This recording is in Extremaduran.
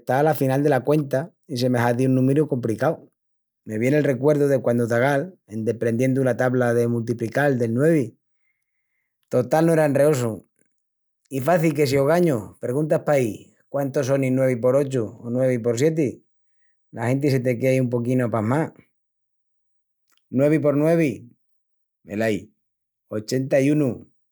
ala final dela cuenta i se me hazi un númiru compricau. Me vien el recuerdu de quandu zagal, en deprendiendu la tabla de multiprical del nuevi. Total no era enreosu! I faci que si ogañu perguntas paí quántu sonin nuevi por ochu, o nuevi por sieti, la genti se te quei un poquinu apasmá. Nuevi por nuevi, velaí, ochenta-i-unu.